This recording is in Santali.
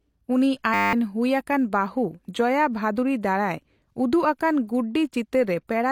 ᱩᱱᱤ ᱟᱪᱨᱮᱱ ᱦᱩᱭ ᱟᱠᱟᱱ ᱵᱟᱹᱦᱩ ᱡᱚᱭᱟ ᱵᱷᱟᱹᱫᱩᱲᱤ ᱫᱟᱨᱟᱭ ᱩᱫᱩᱜ ᱟᱠᱟᱱ 'ᱜᱩᱰᱰᱤ' ᱪᱤᱛᱟᱹᱨ ᱨᱮ ᱯᱮᱲᱟ